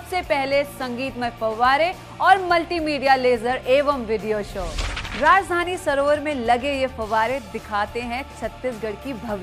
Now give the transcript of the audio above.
सबसे पहले संगीतमय फवारे और मल्टीमीडिया लेजर एवं वीडियो शो राजधानी सरोवर में लगे ये फवारे दिखाते हैं छत्तीसगढ़ की